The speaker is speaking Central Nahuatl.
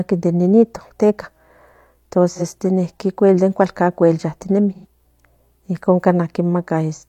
de niñito inteca emcuel de cualcan yactinemi